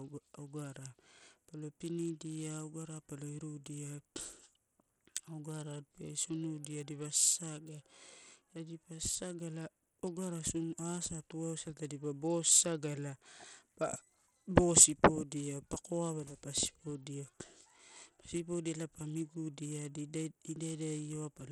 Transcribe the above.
ogarai, pa lo pinidia, ogarais palo irudia ogara pe sunudia de pa sasaga. Tadipa sasaga ela ogara sunu asa tuawaisala tadipa o sasaga elae pa bo sipodia, pakoawala pa sipdia. Pa sipodia ela pa migudia adi idai, idai ioai palo